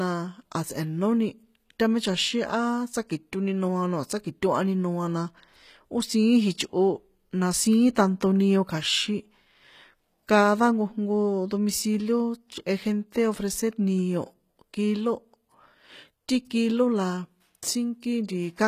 na a̱ tsꞌe̱nóni, tamé chaxín á tsáki̱to̱ni noa na o̱ tsákitohani noa na ó siín jichꞌo, na siín tanto nio kja̱xin, cada nkojnko domicilio chꞌe gente ofrecer nio, kilo, ti kilo la sínkí ntiii,